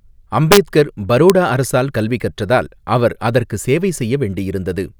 அம்பேத்கர் பரோடா அரசால் கல்வி கற்றதால், அவர் அதற்கு சேவை செய்ய வேண்டியிருந்தது.